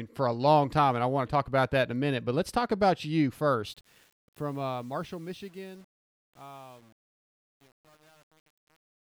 for a long time, and I want to talk about that in a minute. But let's talk about you first. From uh, Marshall, Michigan, um, you know started out I think at a young age